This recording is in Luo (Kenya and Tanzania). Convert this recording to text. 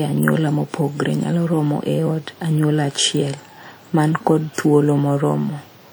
e anyuola mopogore nyalo romo e od anyuola achiel man kod thuolo moromo